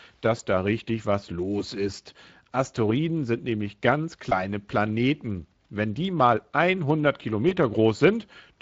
dass da richtig was los ist. Asteroiden sind nämlich ganz kleine Planeten. Wenn die mal 100 Kilometer groß sind,